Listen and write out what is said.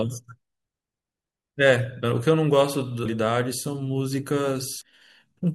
roça. É, o que eu não gosto do- atualidade são músicas. Com